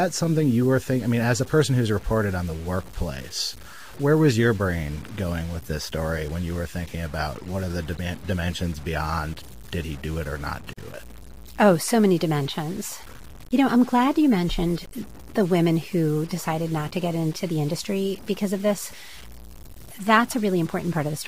that something you were thinking? I mean, as a person who's reported on the workplace, where was your brain going with this story when you were thinking about what are the dim- dimensions beyond did he do it or not do it? Oh, so many dimensions. You know, I'm glad you mentioned the women who decided not to get into the industry because of this. That's a really important part of the